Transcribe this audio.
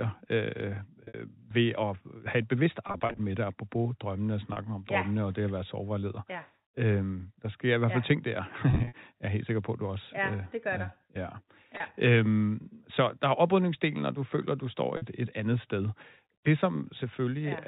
øh, øh, ved at have et bevidst arbejde med det, apropos drømmene, og snakke om drømmene ja. og det at være sovevejleder. Ja. Øhm, der sker i hvert fald ja. ting der. jeg er helt sikker på, at du også... Ja, øh, det gør der. Ja. ja. Øhm, så der er oprydningsdelen, og du føler, at du står et, et andet sted. Det, som selvfølgelig ja.